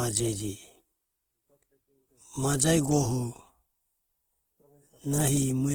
juvajeje. Majae goho nahi